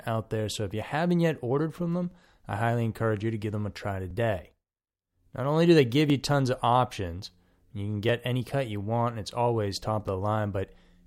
out there, so if you haven't yet ordered from them, I highly encourage you to give them a try today. Not only do they give you tons of options, you can get any cut you want, and it's always top of the line, but